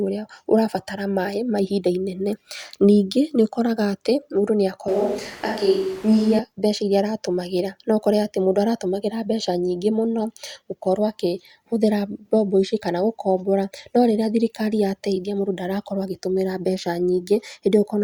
ũrĩa ũrabatara maaĩ ma ihinda inene. Ningĩ, nĩ ũkoraga atĩ mũndũ nĩ akorwo akĩnyihia mbeca irĩa aratũmagĩra, no ukore atĩ mũndũ aratũmagĩra mbeca nyingĩ mũno gũkorwo akĩhũthĩra mbombo icio kana gũkombora, norĩrĩa thirikari yateithia mũndũ ndarakorwo agĩtũmĩra mbeca nyingĩ, hĩndĩ ĩyo ũkona